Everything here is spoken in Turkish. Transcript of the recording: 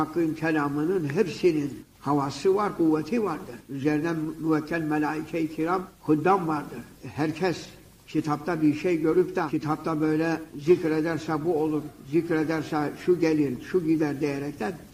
Hakk'ın kelamının hepsinin havası var, kuvveti vardır. Üzerine müvekkel melaike-i kiram kuddam vardır. E, herkes kitapta bir şey görüp de kitapta böyle zikrederse bu olur, zikrederse şu gelir, şu gider diyerekten